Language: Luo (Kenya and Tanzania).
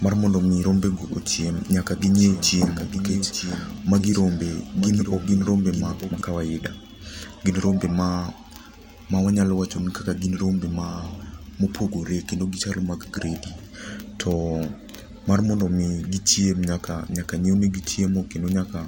mar mondo mi rombego ochiem nyaka ginyiew chiemo nikech magi rombe, ok gin rombe ma kawaida gin rombe ma wanyalo wacho ni gin mopogore kendo gichalo mag gredi. Mar mondo mi gichiem nyaka nyiewnigi chiemo kendo nyaka